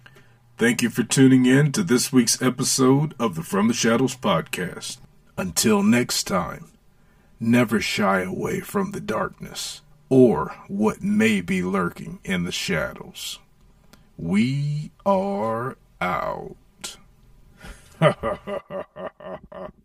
Thank you for tuning in to this week's episode of the From the Shadows podcast. Until next time, never shy away from the darkness or what may be lurking in the shadows. We are out.